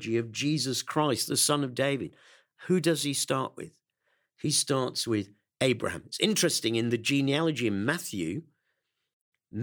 of Jesus Christ, the son of David. Who does he start with? He starts with Abraham. It's interesting in the genealogy in Matthew,